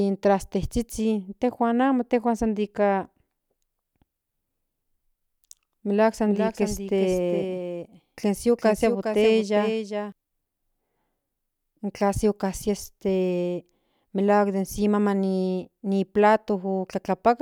in traste zhizhin perdón intejuan amo itejuan ikn in melahuk san di este seokasia boteya okasia den se melahuak se plato den no maman oklaklapaka